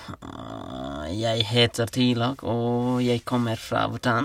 Jeg heter Tilak, og jeg kommer fra Bhutan.